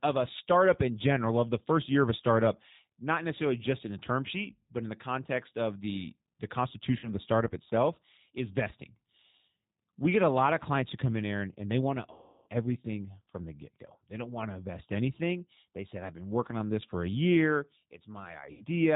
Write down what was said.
of a startup in general, of the first year of a startup, not necessarily just in the term sheet, but in the context of the the constitution the startup itself is vesting. We get a lot of clients who come in, Aaron, and they want to everything from the get go. They don't want to invest anything. They said, I've been working on this for a year. It's my idea.